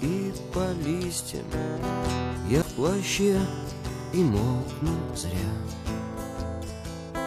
и по листьям. Я в плаще и мокну зря.